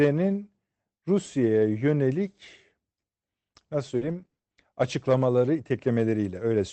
ABD'nin Rusya'ya yönelik nasıl söyleyeyim açıklamaları, iteklemeleriyle öyle